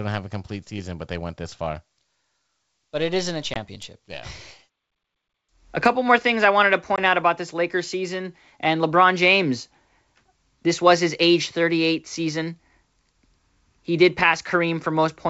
don't have a complete season, but they went this far. But it isn't a championship. Yeah. A couple more things I wanted to point out about this Lakers season and LeBron James. This was his age 38 season. He did pass Kareem for most